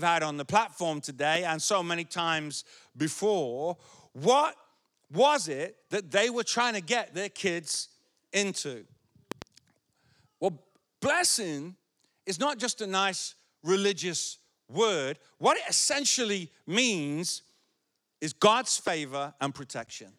had on the platform today and so many times before, what was it that they were trying to get their kids into? Well, blessing is not just a nice religious word, what it essentially means is God's favor and protection.